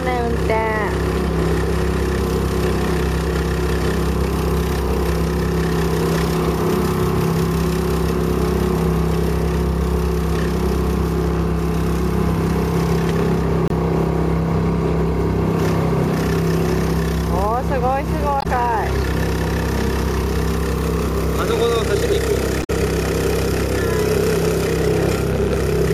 ね運転おすごいすごかい。